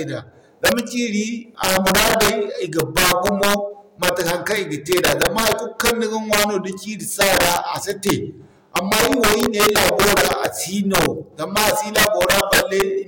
da. Zama ciiri, a muraadey, i ga baa gumo mate haŋkaŋ i ga te da zama haikulu kaŋ ni ga ɲwa no da ciiri si a ra a si te. Amma ir wo ir nee laabo ra a si no zama a si laabo ra balle i